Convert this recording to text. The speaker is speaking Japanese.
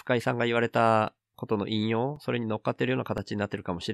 深井さんが言われたことの引用、それに乗っかってるような形になってるかもしれ